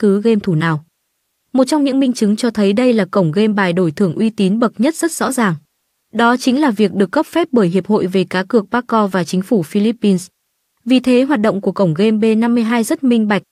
cứ game thủ nào. Một trong những minh chứng cho thấy đây là cổng game bài đổi thưởng uy tín bậc nhất rất rõ ràng. Đó chính là việc được cấp phép bởi Hiệp hội về cá cược Paco và chính phủ Philippines. Vì thế hoạt động của cổng game B52 rất minh bạch,